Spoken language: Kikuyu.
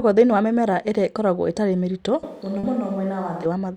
thĩinĩ wa mĩmera ĩrĩa ĩkoragwo ĩtarĩ mĩritũ, mũno mũno mwena wa thĩ wa